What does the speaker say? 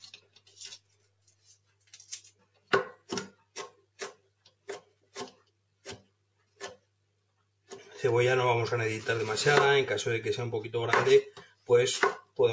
cebolla no vamos a necesitar demasiada, en caso de que sea un poquito grande, pues